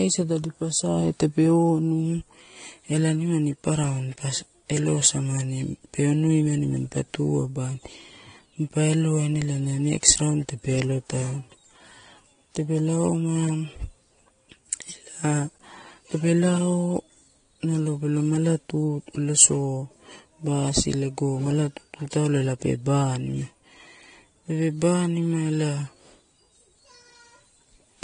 Heisa tadipa sae, tape onu, ela nimani papara manpa eloisamani peonuimani manpa tu abani, manpa elowaina ela ana next raun tape alo tauna. Tape lauma ah tape lao nalo pe lo matu toso basi lago mala tutu taulo pelo banima.